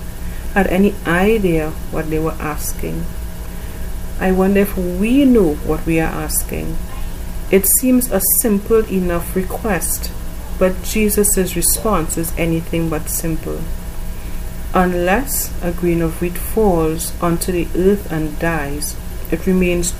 had any idea what they were asking. I wonder if we know what we are asking. It seems a simple enough request, but Jesus' response is anything but simple. Unless a grain of wheat falls onto the earth and dies, it remains